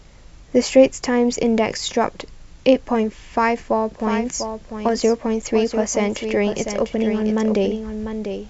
the Straits Times Index dropped eight point five four points or zero points three per cent to during its opening on Monday